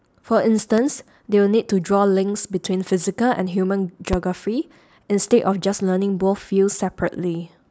for instance they will need to draw links between physical and human geography instead of just learning both fields separately